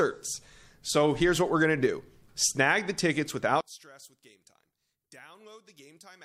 So, here's what we're going to do snag the tickets without stress with Gametime. Download the Gametime